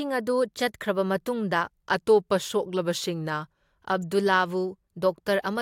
ꯑꯗꯨ ꯆꯠꯈ꯭ꯔꯕ ꯃꯇꯨꯡꯗ ꯑꯇꯣꯞꯄ ꯁꯣꯛꯂꯕꯁꯤꯡꯅ ꯑꯕꯗꯨꯜꯂꯥꯍꯕꯨ ꯗꯣꯛꯇꯔ ꯑꯃꯗ